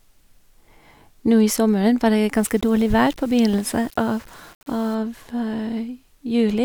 Nå i sommeren var det ganske dårlig vær på begynnelse av av juli.